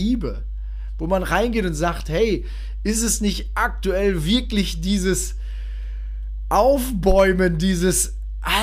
Liebe, wo man reingeht und sagt, hey, ist es nicht aktuell wirklich dieses Aufbäumen, dieses